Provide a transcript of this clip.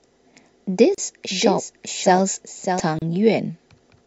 this shop sells Tang Yuen